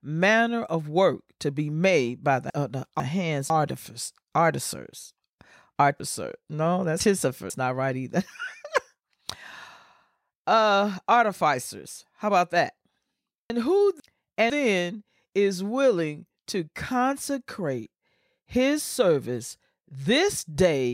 manner of work to be made by the hands of the artificers, artisers, artificers. No, that's not right either. uh, artificers. How about that? And who then is willing to consecrate his service this day